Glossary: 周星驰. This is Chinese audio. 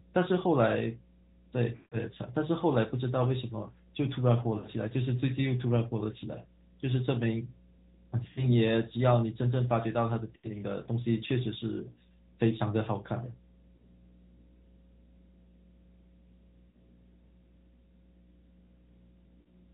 但是后来，对，很差。但是后来不知道为什么就突然火了起来，就是最近又突然火了起来，就是证明星爷只要你真正发掘到他的电影的东西，确实是非常的好看的。